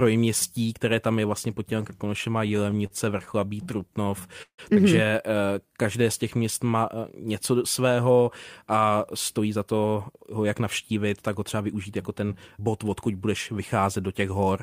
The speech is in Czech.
trojměstí, které tam je vlastně pod těm Krkonošem má Jilemnice, Vrchlabí, Trutnov, mhm. takže mm-hmm. každé z těch měst má eh, něco svého a stojí za to ho jak navštívit, tak ho třeba využít jako ten bod, odkud budeš vycházet do těch hor